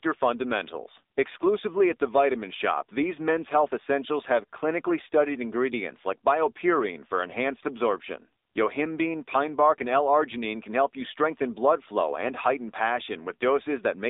Fundamentals. Exclusively at the Vitamin Shoppe, these men's health essentials have clinically studied ingredients like BioPerine for enhanced absorption. Yohimbine, pine bark, and L-arginine can help you strengthen blood flow and heighten passion with doses that may